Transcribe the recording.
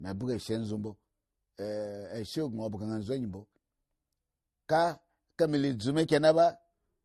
gi mbo ka eka me la dzu me kena mba